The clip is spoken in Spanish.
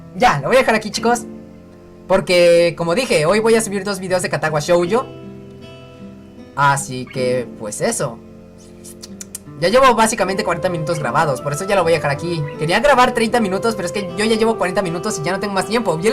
Ya, lo voy a dejar aquí, chicos. Porque, como dije, hoy voy a subir dos videos de Katagua Shoujo. Así que, pues eso. Ya llevo básicamente 40 minutos grabados, por eso ya lo voy a dejar aquí. Quería grabar 30 minutos, pero es que yo ya llevo 40 minutos y ya no tengo más tiempo. Vi el